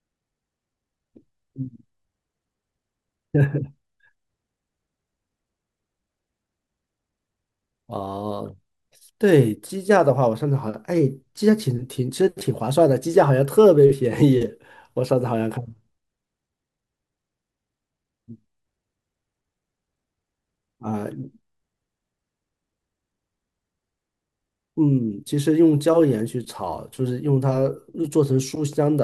哦，对，鸡架的话，我上次好像，哎，鸡架挺挺其实挺划算的，鸡架好像特别便宜。我上次好像看啊，嗯，其实用椒盐去炒，就是用它做成酥香的，